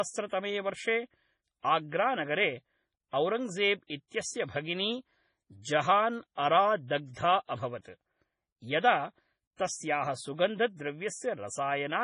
वर्षे आग्रानगरे औरङ्गजेब् इत्यस्य भगिनी जहान् अरा दग्धा अभवत्, यदा तस्याः सुगन्धद्रव्यस्य रसायनानि